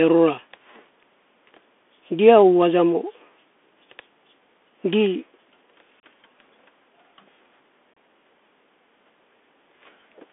eroroa gi awo wajamo gi